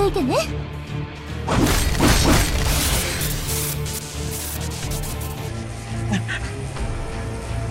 いてね